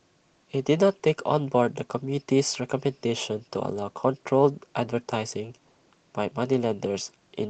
IT did not take on board the committee's recommendation to allow controlled advertising by moneylenders in